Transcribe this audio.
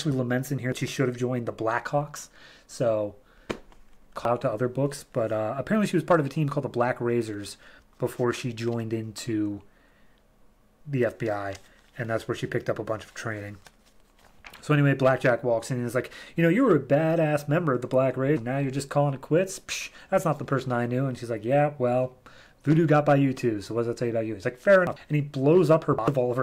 actually laments in here should have joined the Blackhawks. So, out to other books. But uh, apparently, she was part of a team called the Black Razors before she joined into the FBI. And that's where she picked up a bunch of training. So anyway, Blackjack walks in and is like, you know, you were a badass member of the Black Razors, and now you're just calling it quits. Psh, that's not the person I knew. And she's like, yeah, well, voodoo got by you too. So what does that tell you about you? He's like, fair And he blows up her of all of her